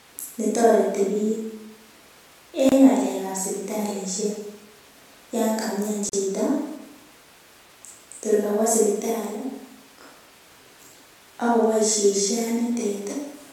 netoreti biik eng ng'alek ap sipitalishek yan kaimian chito tor kawo sipitalli akoboishen sha nitet